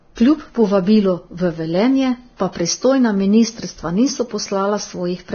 Kljub povabilu v Velenje pa pristojna ministrstva niso poslala svojih